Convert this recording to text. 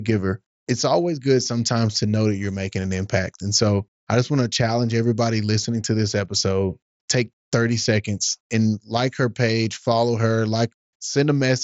giver, it's always good sometimes to know that you're making an impact. And so I just want to challenge everybody listening to this episode take 30 seconds and like her page, follow her, like, send a message